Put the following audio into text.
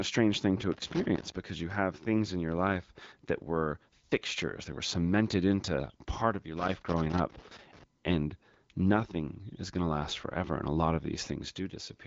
of strange thing to experience because you have things in your life that were fixtures, they were cemented into part of your life growing up. And nothing is going to last forever. And a lot of these things do disappear.